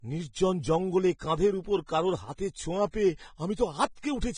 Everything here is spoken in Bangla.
নির্জন জঙ্গলে কাঁধের ওপর কারুর হাতের ছোঁয়া পেয়ে আমি তো আঁতকে